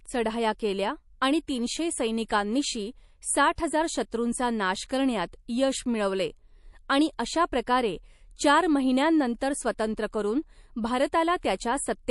चढाया केल्या आणि तीनशे सैनिकांनिशी साठ हजार शत्रूंचा नाश करण्यात यश मिळवले, आणि अशा प्रकारे चार महिन्यांनंतर स्वतंत्र करून भारताला त्याच्या